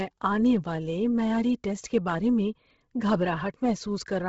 میں آنے والے معیاری ٹیسٹ کے بارے میں گھبراہٹ محسوس کر